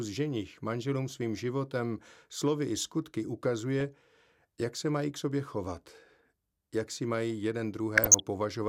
ženich manželům svým životem, slovy i skutky ukazuje, jak se mají k sobě chovat, jak si mají jeden druhého považovat